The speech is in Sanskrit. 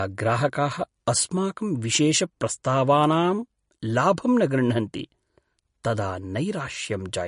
ग्राहकाः अस्माकं विशेषप्रस्तावानां लाभं न गृह्णन्ति तदा नैराश्यं